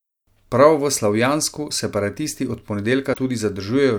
Prav v Slavjansku separatisti od ponedeljka tudi zadržujejo